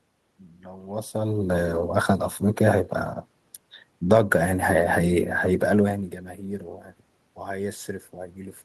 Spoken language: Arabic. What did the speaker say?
لو وصل آه، واخد افريقيا هيبقى ضجة يعني هي هي هيبقى له يعني جماهير وه- وهيصرف وهيجيله